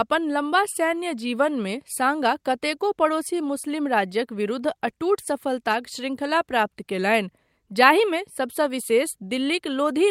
अपन लम्बा सैन्य जीवनमे सांगा कतेको पड़ोसी मुस्लिम राज्यक विरुद्ध अटूट सफलताक शृंखला प्राप्त कयलनि, जाहिमे सबसँ विशेष दिल्लीक लोधी